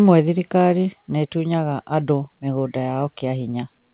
Rimwe thirikari nĩ ĩtunyaga andũ mĩgũnda yao kĩa hinya